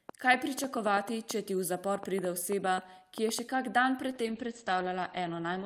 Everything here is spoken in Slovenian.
Kaj pričakovati, če ti v zapor pride oseba, ki je še kak dan pred tem predstavljala eno